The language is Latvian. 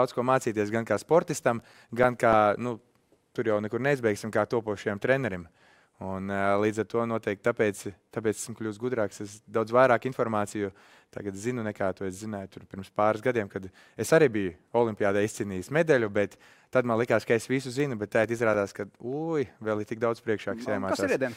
ko mācīties gan kā sportistam, gan kā, nu, tur jau nekur neizbeigsim, kā topošajam trenerim. Un, eh, līdz ar to noteikti tāpēc, tāpēc esmu kļuvis gudrāks. Es daudz vairāk informāciju tagad zinu, nekā to es zināju pirms pāris gadiem, kad es arī biju Olimpijādē izcīnījis medaļu, bet Tad man likās, ka es visu zinu, bet tā izrādās, ka ui, vēl ir tik daudz priekšā, kas jāmācās. Nu, kas ir